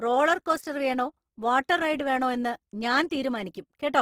Roller coaster വേണോ water ride വേണോ എന്ന് ഞാൻ തീരുമാനിക്കും, കേട്ടോ.